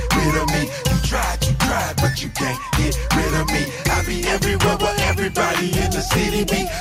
rid of me. You tried, you tried, but you can't get rid of me. I be everywhere where everybody in the city be.